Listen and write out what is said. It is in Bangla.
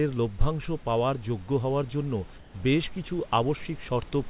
লভ্যাংশ পাওয়ার যোগ্য হওয়ার জন্য বেশ কিছু আবশ্যিক শর্ত